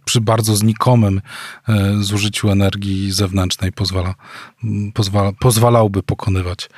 przy bardzo znikomym e, zużyciu energii zewnętrznej pozwala, pozwala, pozwalałby pokonywać